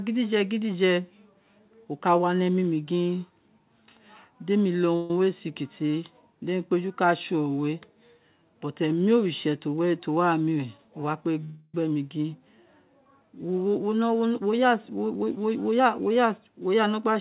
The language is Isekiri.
gidije gidije, o ka wa ni emi mi gin de mi le urun we sin kuti, de emi kpeju ka se wo we but emi oritse ti o wi ara ren, o wa kpe gin gbemi gin owo we, wo ya wo ya wo ya wo ya no